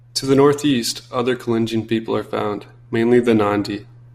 To the north-east, other Kalenjin people are found, mainly the Nandi.